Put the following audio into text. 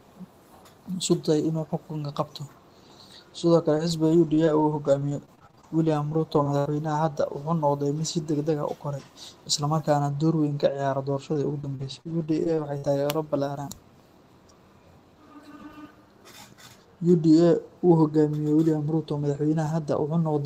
isku dayay inuu xukunka qabto. Sidoo kale, xisbiga UDA oo uu hogaamiyo William Ruto, madaxweynaha hadda, wuxuu noqday mid si degdeg ah u koray, isla markaana door weyn ka ciyaaray doorashadii ugu dambeysay. UDA waxay taageero ballaaran ka